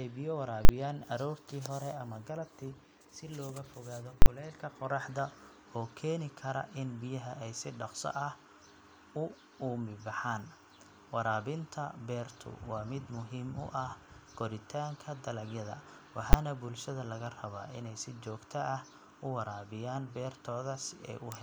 biyo waraabiyaan aroortii hore ama galabtii si looga fogaado kulaylka qorraxda oo keeni kara in biyaha ay si dhaqso ah u uumibaxaan. Waraabinta beertu waa mid muhiim u ah koritaanka dalagyada, waxaana bulshada laga rabaa inay si joogto ah u waraabiyaan beertooda si ay u